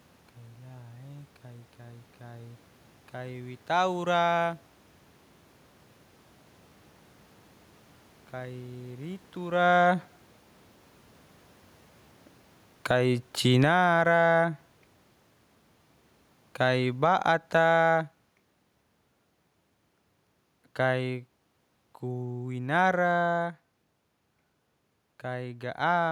lai kai kai. Kai witaura, kai ritura, kai cinara, kai ba'at, kai kuwinara, kai